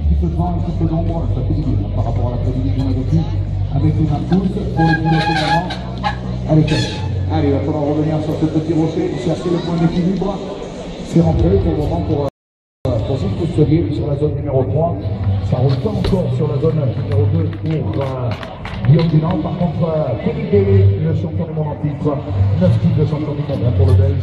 petit peu de vent, un petit peu d'ombre, ça fait du bien par rapport à la prédiction de l'équipe. Avec une impulse pour les le pilote également. Allez, allez, il va falloir revenir sur ce petit rocher, chercher le point d'équilibre. C'est rentré pour le euh, moment pour, pour Gilles sur la zone numéro 3. Ça roule pas encore sur la zone numéro 2 pour euh, Guillaume Dunant. Par contre, Bélé, euh, le champion du monde en titre, 9 titres de champion du monde hein, pour le Belge.